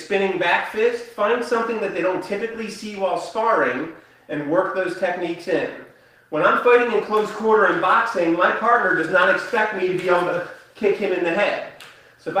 spinning back fist. Find something that they don't typically see while sparring and work those techniques in. When I'm fighting in close quarter in boxing, my partner does not expect me to be able to kick him in the head. So if